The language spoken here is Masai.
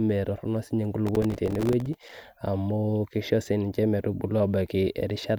metorrono sinye enkulukuoni tenewueji, amu kisho sininche metubulu abaiki erishata